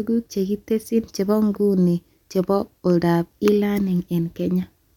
tuguk chekitesyi chebo nguni chebo oldoab e-learning eng Kenya